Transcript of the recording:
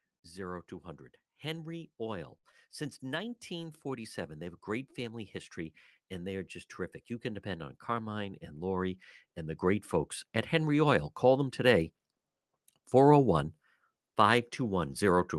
0200. Henry Oil. Since 1947, they have a great family history and they are just terrific. You can depend on Carmine and Lori and the great folks at Henry Oil. Call them today, 401 401- 521 0200.